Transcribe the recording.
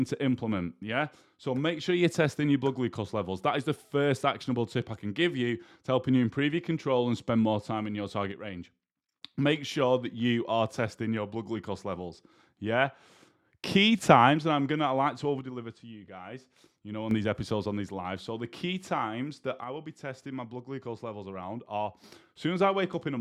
to implement. Yeah. So make sure you're testing your blood glucose levels. That is the first actionable tip I can give you to helping you improve your control and spend more time in your target range. Make sure that you are testing your blood glucose levels. Yeah key times, and I'm gonna like to over deliver to you guys, you know, on these episodes, on these lives. So the key times that I will be testing my blood glucose levels around are as soon as I wake up in the